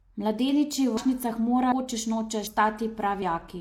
Mladeniči v vojašnicah morajo, hočeš nočeš, postati pravi vojaki.